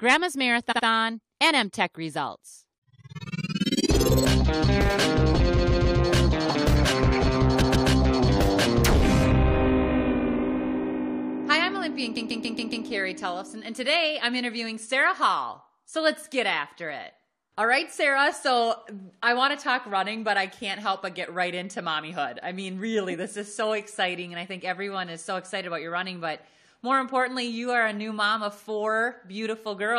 Grandma's Marathon, and M Tech Results. Hi, I'm Olympian Carrie Tollefson, and today I'm interviewing Sara Hall. So let's get after it. All right, Sara. So I want to talk running, but I can't help but get right into mommyhood. I mean, really, this is so exciting, and I think everyone is so excited about your running, but more importantly, you are a new mom of four beautiful girls.